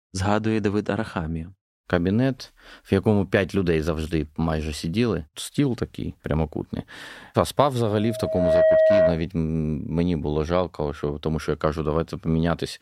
згадує Давид Арахамія. Кабінет, в якому п'ять людей завжди майже сиділи, стіл такий прямокутний. А спав взагалі в такому закутку. Навіть мені було жалко, що тому що я кажу, давайте помінятися,